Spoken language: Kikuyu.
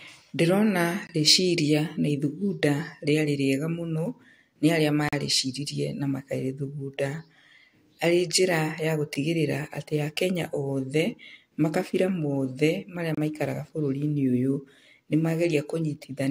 Ndĩrona rĩciria na ithugunda rĩarĩ rĩega mũno, nĩ arĩa marĩciririe na makĩrĩthugunda. Arĩ njĩra ya gũtigĩrĩra atĩ Akenya othe, makabira mothe, marĩa maikaraga bũrũri-inĩ ũyũ, nĩ mageria kũnyitithanio,